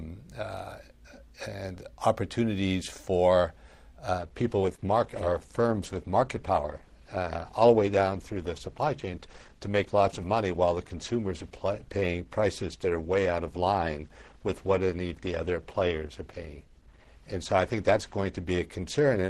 and opportunities for people with market or firms with market power uh, all the way down through the supply chain to make lots of money while the consumers are paying prices that are way out of line with what any of the other players are paying. And so I think that's going to be a concern. And